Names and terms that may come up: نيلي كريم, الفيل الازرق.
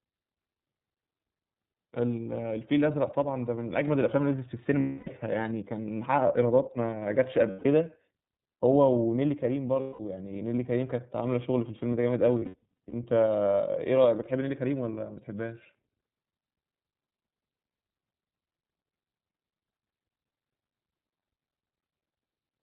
ال- الفيل الازرق طبعا ده من اجمد الافلام اللي نزلت في السينما ساعتها يعني كان محقق ايرادات ما جاتش قبل كده هو ونيلي كريم برضو يعني نيلي كريم كانت عامله شغل في الفيلم ده جامد قوي انت ايه رايك بتحب نيلي كريم ولا ما بتحبهاش